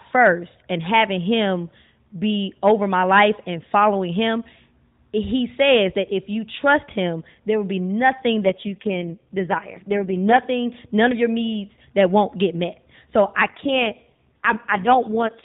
first and having Him be over my life and following Him, He says that if you trust Him, there will be nothing that you can desire. There will be nothing, none of your needs that won't get met. So I can't, I, I don't want